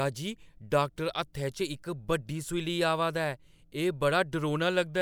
जी, doctor हत्थै च इक बड्डी सूई लेइयै आवा दा ऐ। एह् बड़ा डरौना लगदा